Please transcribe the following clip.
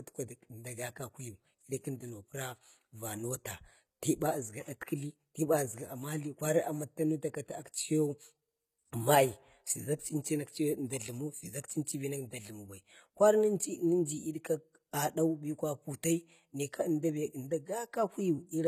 katkwa ənida ga kakuyu dəno pəra ga nauta. tiba əʒga adatkəli aʒga amali kori amafə takati akchiyau mai. fiʒa akchi ənchi bina əmda ajləmi bai. kwari nənchu, nəju i dekak a putai nika əmda ga gakakuyu